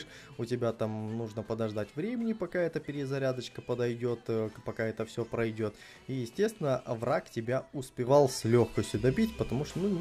у тебя там нужно подождать времени, пока эта перезарядочка подойдет, э, пока это все пройдет. И, естественно, враг тебя успевал с легкостью добить, потому что ну,